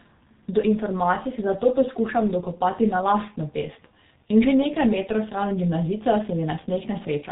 Do informacij se zato poskušam dokopati na lastno pest, in že nekaj metrov stran od gimnazijcev se mi nasmehne sreča.